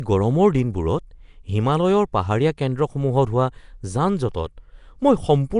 গৰমৰ দিনবোৰত হিমালয়ৰ পাহাৰীয়া কেন্দ্ৰসমূহত হোৱা যানজঁটত মই